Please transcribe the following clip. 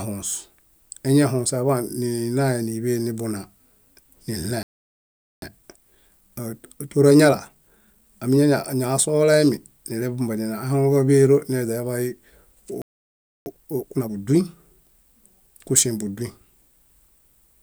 nehõs eñahõs eḃaan ninae níḃe nibuna niɭẽe. tóroeñalaa amiñani noasohulaemi, nileḃumbonina, ahaŋu kakaero kuna buduñ, kuśeŋ buduñ.